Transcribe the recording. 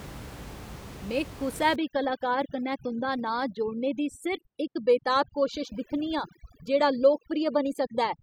में कुसै बी कलाकार कन्नै तुं'दा नांऽ जोड़ने दी सिर्फ इक बेताब कोशश दिक्खनी आं जेह्ड़ा लोकप्रिय बनी सकदा ऐ।